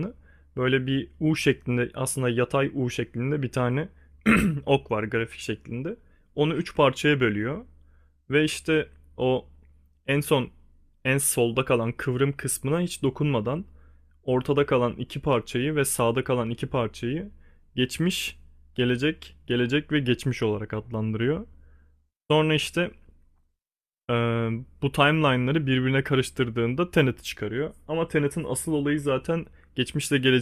Böyle bir U şeklinde aslında yatay U şeklinde bir tane ok var grafik şeklinde. Onu üç parçaya bölüyor ve işte o en son en solda kalan kıvrım kısmına hiç dokunmadan ortada kalan iki parçayı ve sağda kalan iki parçayı geçmiş, gelecek, gelecek ve geçmiş olarak adlandırıyor. Sonra işte e, bu timeline'ları birbirine karıştırdığında Tenet'i çıkarıyor. Ama Tenet'in asıl olayı zaten geçmişle geleceği